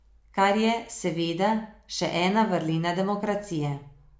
Kar je, seveda, še ena vrlina demokracije.